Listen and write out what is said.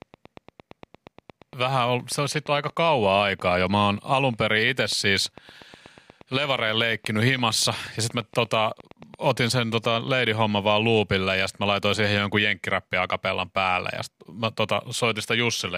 vähän, se on sitten aika kauan aikaa jo. Mä oon alun perin itse siis levareen leikkinyt himassa ja sitten mä tota, otin sen tota lady homma vaan luupille ja sitten mä laitoin siihen jonkun jenkkirappi akapellan päälle ja sit mä tota, soitin sitä Jussille